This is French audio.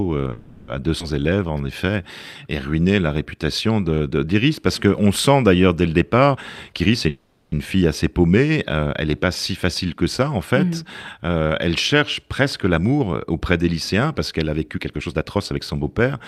euh, à 200 élèves, en effet, et ruiner la réputation d'Iris. parce qu'on sent d'ailleurs dès le départ qu'Iris est une fille assez paumée. Euh, elle n'est pas si facile que ça, en fait. Mm. Euh, elle cherche presque l'amour auprès des lycéens parce qu'elle a vécu quelque chose d'atroce avec son beau-père,